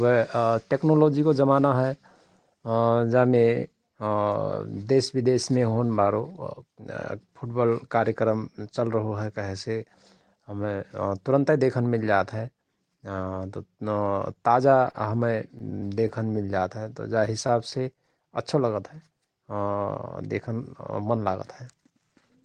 अभए टेक्नोलोजिको जमाना हय जामे देस विदेस मे होन बारो फुटवल कार्यक्रम चल्रहो हय कहेसे हमय तुरन्तय देखन मिल्जात हय । ताजा हमय देखन मिल्जात हय त जा हिसाव से अच्छो लगत हय देखन मन लागत हय ।